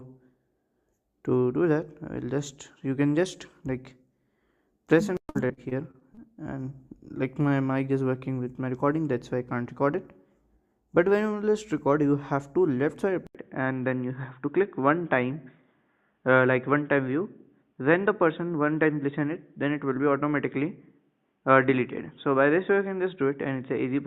to do that i will just you can just like press and hold it here and like my mic is working with my recording that's why i can't record it but when you list record you have to left swipe it and then you have to click one time uh, like one time view when the person one time listen it then it will be automatically uh, deleted so by this way you can just do it and it's an easy process